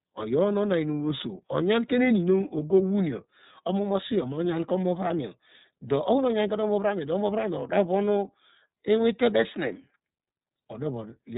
oyi onnanu onuyan oso oyan inum nu ogowon yo omomosi yo moyanke omovrayo do omo vram yo oda vode iwin tevesin ne odova